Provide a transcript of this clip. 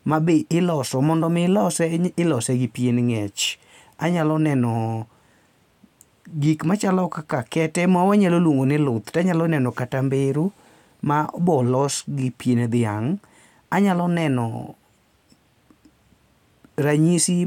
mabe iloso mondo mi ilose nito ilose gi piend ng'ech. Anyalo neno gik machalo kaka kete ma wanyalo luongo ni luth, to anyalo neno kata mbero mabe olos gipien dhang', anyalo neno ranyisi